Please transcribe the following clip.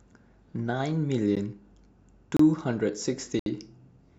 nine million two hundred and sixty